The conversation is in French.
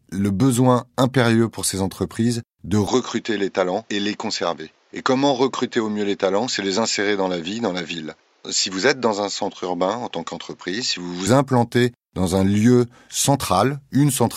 le besoin impérieux pour ces entreprises de recruter les talents et les conserver. Et comment recruter au mieux les talents C'est les insérer dans la vie, dans la ville si vous êtes dans un centre urbain en tant qu'entreprise, si vous vous implantez dans un lieu central, une